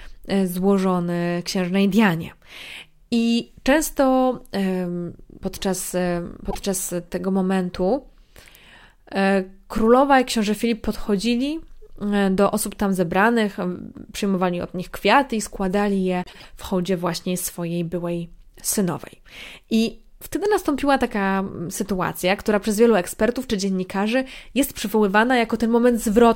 e, złożony księżnej Dianie. I często podczas, podczas tego momentu królowa i książę Filip podchodzili E, do osób tam zebranych, e, przyjmowali od nich kwiaty i składali je w hołdzie właśnie swojej byłej synowej. I Wtedy nastąpiła taka sytuacja, która przez wielu ekspertów czy dziennikarzy jest przywoływana jako ten moment zwrotny.